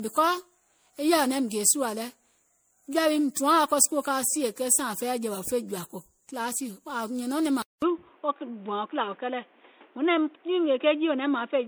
because e yèɛ wò naim gè sùȧ lɛ, jɔ̀ȧ wii mìŋ tùɔɔ̀ŋ wa ko school wo ka wo sìè sȧȧŋ fɛiɛ̀ jɛ̀wɛ̀ wo fè jɔ̀ȧ kò kilasìi, mùŋ nyɛ̀nɛùŋ nɛ̀ŋ maŋ gbiŋ wo dùȧŋ kìlȧ wo kɛlɛ̀, wuŋ naim nyììnè ke jii wò naim nȧaŋ fè